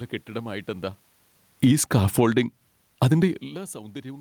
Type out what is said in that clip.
കെട്ടിടം ആയിട്ടെന്താ, ഈ സ്കാഫോൾഡിങ് അതിൻ്റെ എല്ലാ സൗന്ദര്യവും